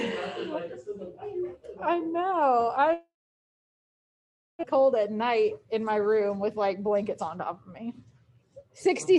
I know. I cold at night in my room with like blankets on top of me. 67